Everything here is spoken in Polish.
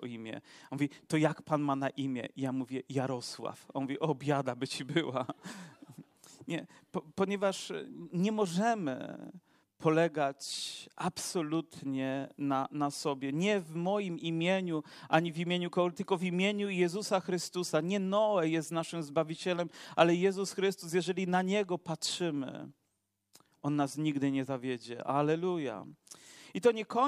o imię. On mówi, to jak pan ma na imię? I ja mówię, Jarosław. On mówi, o biada by ci była. Nie, po, ponieważ e, nie możemy polegać absolutnie na, na sobie. Nie w moim imieniu, ani w imieniu kogoś, tylko w imieniu Jezusa Chrystusa. Nie Noe jest naszym Zbawicielem, ale Jezus Chrystus, jeżeli na Niego patrzymy, On nas nigdy nie zawiedzie. Aleluja. I to nie